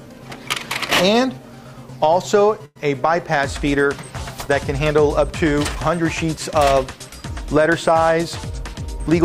and also a bypass feeder that can handle up to 100 sheets of letter size, legal